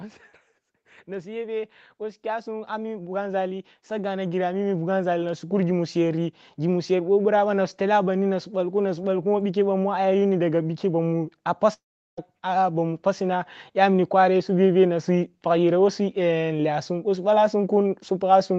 na si yebe boh si kyasum ah mi nbughanzali sa gah ni gri a mimi nbughanzali nasi kur ghi mu si yeri gimu si ya boh bira ba na su tela bandid na su balkun na su ъalkur woh bike mu aya yuni daga bike bamu ah pasina ah bamu pasina ya mini kware si be-beh na sip ag hira woh si yasu boh su bak sum kun su pagha su